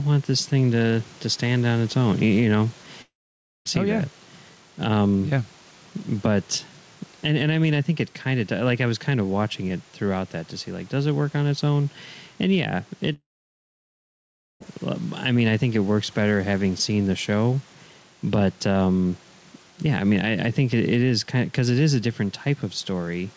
want this thing to to stand on its own. You, you know, see oh, yeah. that. Um, yeah. But and and I mean, I think it kind of like I was kind of watching it throughout that to see like does it work on its own, and yeah, it I mean, I think it works better having seen the show, but um, yeah, I mean, I, I think it, it is kind of because it is a different type of story.